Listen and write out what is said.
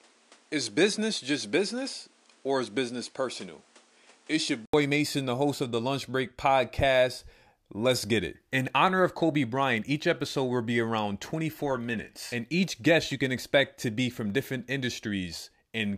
Is business just business or is business personal? It's your boy Mason, the host of the Lunch Break podcast. Let's get it. In honor of Kobe Bryant, each episode will be around 24 minutes, and each guest you can expect to be from different industries and